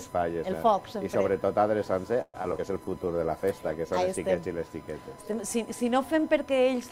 falles, el eh? foc, sempre. I sobretot adreçant-se a lo que és el futur de la festa, que són Ahí els xiquets i les xiquetes. Si, si no fem perquè ells